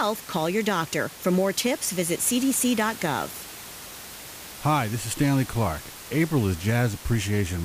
health, call your doctor. For more tips, visit cdc.gov. Hi, this is Stanley Clarke. April is Jazz Appreciation